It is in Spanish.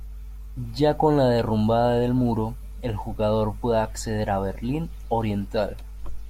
Ya con la derrumbada del muro, el jugador puede acceder a Berlín Oriental.